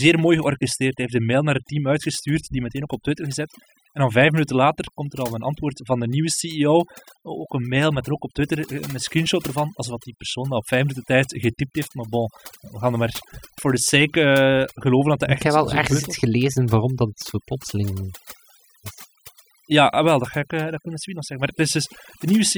zeer mooi georchestreerd. Hij heeft een mail naar het team uitgestuurd, die meteen ook op Twitter gezet. En dan vijf minuten later komt er al een antwoord van de nieuwe CEO. Ook een mail met ook op Twitter een screenshot ervan, als wat die persoon dat op vijf minuten tijd getypt heeft. Maar bon, we gaan er maar voor de sake eh, geloven dat het echt... Ik heb wel ergens iets gelezen waarom dat het zo plotseling was. Ja, ah, wel, dat, ga ik, eh, dat kunnen we misschien nog zeggen. Maar het is dus, de nieuwe